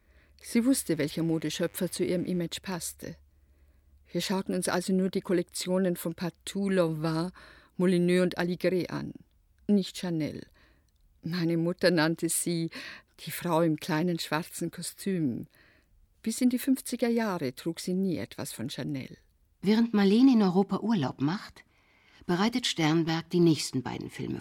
Sie wusste, welcher Modeschöpfer zu ihrem Image passte. Wir schauten uns also nur die Kollektionen von Patou, Lovin, Molyneux und Aligre an, nicht Chanel. Meine Mutter nannte sie die Frau im kleinen schwarzen Kostüm. Bis in die 50er Jahre trug sie nie etwas von Chanel. Während Marlene in Europa Urlaub macht, bereitet Sternberg die nächsten beiden Filme